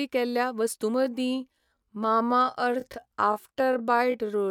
केल्ल्या वस्तूं मदीं मामाअर्थ आफ्टर बायट